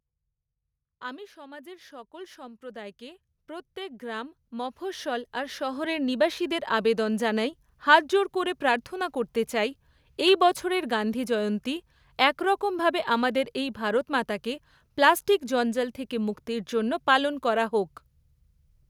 আমি সমাজের সকল সম্প্রদায়কে, প্রত্যেক গ্রাম, মফঃস্বল আর শহরের নিবাসীদের আবেদন জানাই, হাতজোড় করে প্রার্থনা করতে চাই, এই বছরের গান্ধী জয়ন্তী একরকমভাবে আমাদের এই ভারতমাতাকে প্লাস্টিক জঞ্জাল থেকে মুক্তির জন্য পালন করা হোক।